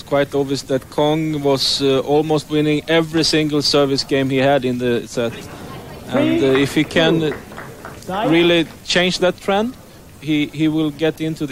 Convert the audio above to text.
quite obvious that Kong was uh, almost winning every single service game he had in the set. And uh, if he can really change that trend, he, he will get into